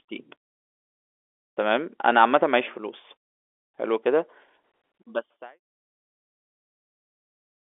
13 تمام انا عامه معيش فلوس حلو كده بس عايز احط فكره خلاص انا